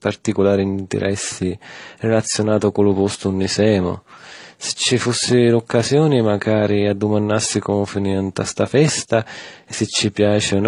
particulari interessi rilaziunatu cu lu postu unni semu. Si ci fussi l’occasioni, macari addumannassi comu finìu nta sta festa e si ci piaci o